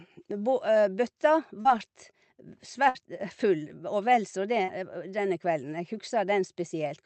me bå Bøtta vart v svært full, v og vel så det, ev og denne kvelden, jeg husker den spesielt